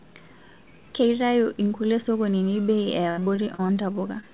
Keitayuu inkulie sokonini bei eyaborii oo ntapuka